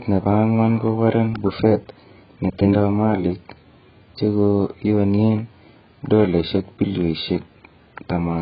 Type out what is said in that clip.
nebo ang'wan ko Warren Buffett netindo malik chegoyonien dolaisiek bilionishek